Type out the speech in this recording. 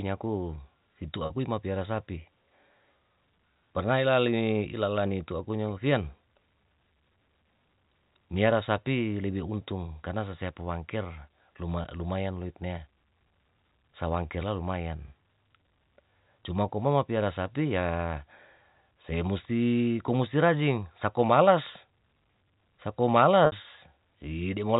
nyaku hitu akui ma piara sapi perna ilalani ilalani nituaku nyo fian miara sapi lebe untung karna saseapawangker luma lumayan luitnea, sawangkera lumayan cuma koman mapiara sapi yaa sei musti komusti rajing sako malas sako malas deamola